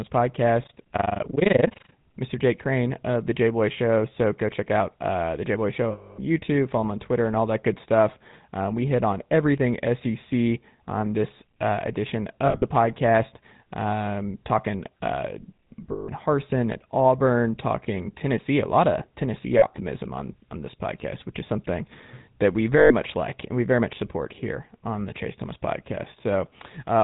podcast uh, with Mr. Jake Crain of The J Boy Show. So go check out uh, The J Boy Show YouTube, follow him on Twitter, and all that good stuff. Um, we hit on everything SEC on this uh, edition of the podcast, um, talking. Uh, Bryan Harsin at Auburn talking Tennessee, a lot of Tennessee optimism on on this podcast, which is something that we very much like and we very much support here on the Chase Thomas podcast. So, uh,